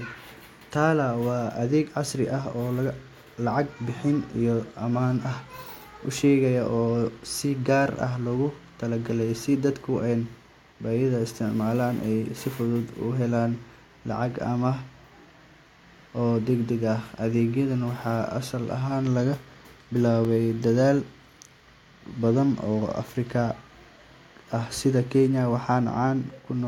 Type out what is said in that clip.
Tala waa adeeg casri ah oo lacag bixinta iyo amaahda ku shaqeeya oo si gaar ah loogu talagalay in dadka aan bangiyada isticmaalin ay si fudud u helaan lacag amaah ah oo degdeg ah. Adeegan waxaa asal ahaan laga bilaabay dalal badan oo Afrika ah sida Kenya, waxaana caan ku